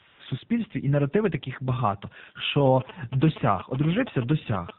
в суспільстві, і наративи таких багато, що досяг, одружився, досяг,